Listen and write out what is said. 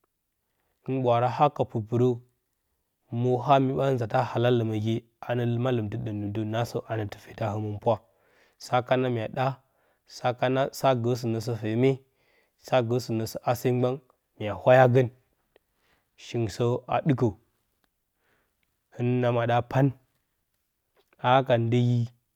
hɨn ɓwanra ha ka pirpirə, mwe a mye nza ta alaləməgye, anə lə malɨmtɨ ɗəmɗəmtə negsə anə tɨfe da həmtapwa, sa kang mya ɗa, sa gə sɨnə sɨkeme sa gə sɨnə sə hase mgban mya wayagəni shingɨn sə a ɗɨkə bɨn na maɗə a pan a haka ndyeyi